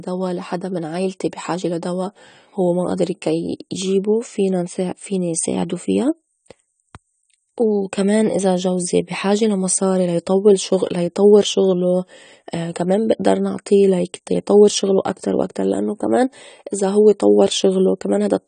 دوا لحدا من عيلتي بي حاجة لا دوا هوّ ما آدر يكاي يجيبو فينا نساع- فيني ساعدو فيا، وكمان إذا جوزي بي حاجة لا مصاري لا يطوّل- شغله- لا يطوّر شغله كمان بئدر نعطي ليك لا يطوّر شغله أكتر وأكتر لأنّو كمان إذا هوّ طوّر شغله كمان هيدا